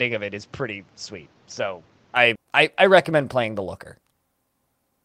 of it is pretty sweet. So I I I recommend playing The Looker.